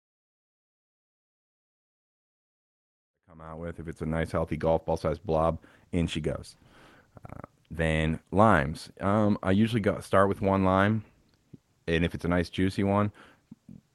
grabber four fingers in there, and whatever I come out with, if it's a nice, healthy golf ball sized blob, in she goes. Uh, then limes. Um, I usually go, start with one lime, and if it's a nice, juicy one,